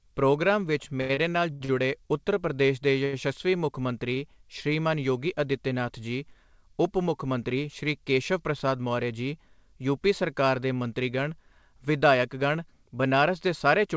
programme ਵਿੱਚ ਮੇਰੇ ਨਾਲ ਜੁੜੇ ਉੱਤਰ ਪ੍ਰਦੇਸ਼ ਦੇ ਯਸ਼ਸਵੀ ਮੁੱਖ ਮੰਤਰੀ ਸ਼੍ਰੀਮਾਨ ਯੋਗੀ ਆਦਿੱਤਿਆਨਾਥ ਜੀ, ਉਪ ਮੁੱਖ ਮੰਤਰੀ ਸ਼੍ਰੀ ਕੇਸ਼ਵ ਪ੍ਰਸਾਦ ਮੌਰਯ ਜੀ, ਯੂਪੀ ਸਰਕਾਰ ਦੇ ਮੰਤਰੀਗਣ, ਵਿਧਾਇਕਗਣ, ਬਨਾਰਸ ਦੇ ਸਾਰੇ ਚੁਣੇ